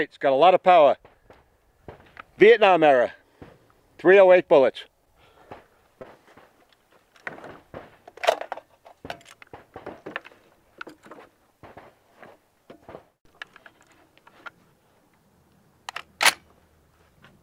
It's got a lot of power. Vietnam era. 308 bullets.